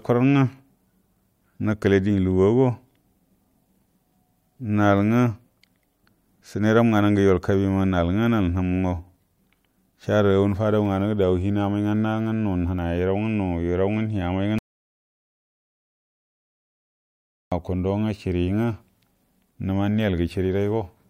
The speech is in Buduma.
kuranə ngə nəkəle ohi ngə luguvage nal nga səneram nganə ngə yol kabi mangə nal nga nol uhum go sharə wuni fadau nganə də wuni huni amai nganə naga nga nu hənai a'a yirau nga yirau nga ni amai nga kundogo uga shiri nga numa niyel gə shiriraigo